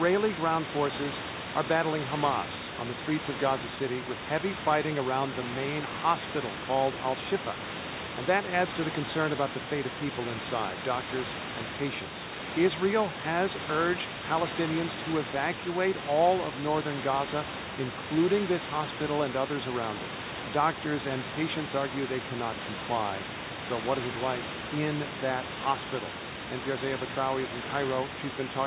Israeli ground forces are battling Hamas on the streets of Gaza City with heavy fighting around the main hospital called Al Shifa, and that adds to the concern about the fate of people inside, doctors and patients. Israel has urged Palestinians to evacuate all of northern Gaza, including this hospital and others around it. Doctors and patients argue they cannot comply. So, what is it like in that hospital? NPR's Aya Batrawi is in Cairo. She's been talking